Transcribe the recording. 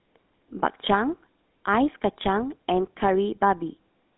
Bak Chang ice kacang and Kari Babi